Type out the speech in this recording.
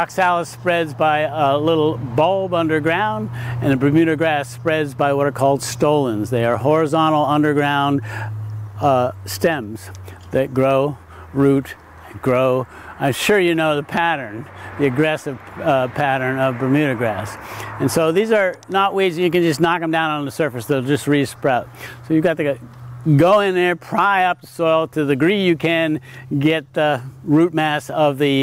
oxalis spreads by a little bulb underground, and the Bermuda grass spreads by what are called stolons. They are horizontal underground uh, stems that grow, root, grow. I'm sure you know the pattern, the aggressive uh, pattern of Bermuda grass. And so these are not weeds you can just knock them down on the surface. They'll just re-sprout. So you've got to go in there, pry up the soil to the degree you can get the root mass of the